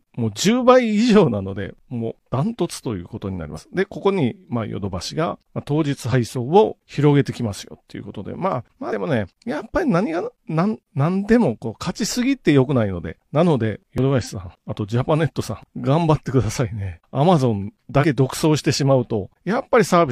もう10倍以上なので、もうダントツということになります。で、ここに、まあ、ヨドバシが、まあ、当日配送を広げてきますよっていうことで、まあ、まあでもね、やっぱり何が、なん、なんでもこう、勝ちすぎって良くないので、なので、ヨドバシさん、あとジャパネットさん、頑張ってくださいね。アマゾンだけ独走してしまうと、やっぱりサービ